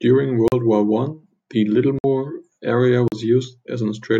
During World War One, the Littlemoor area was used as an Australian